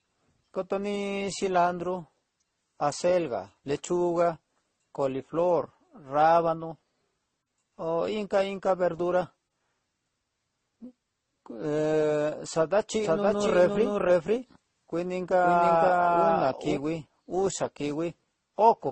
kotoni cilandro, serga, lechuga, coliflor, rabano hó inka inka verdura, he xa daxhino nú nrefri, kuinika una kingui uxa kingui oko